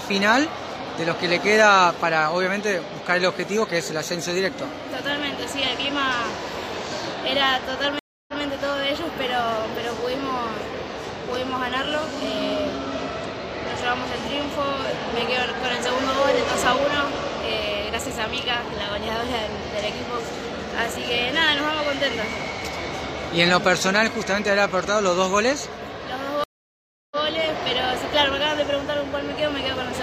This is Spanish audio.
final de los que le queda para, obviamente, buscar el objetivo, que es el ascenso directo. Totalmente, sí, el clima era totalmente todo de ellos, pero, pero pudimos, pudimos ganarlo. Eh, nos llevamos el triunfo, me quedo con el segundo gol equipo. Así que nada, nos vamos contentos. Y en lo personal, justamente habrá aportado los dos goles. Los dos goles, pero sí, claro, me acaban de preguntar cuál me quedo, me quedo con el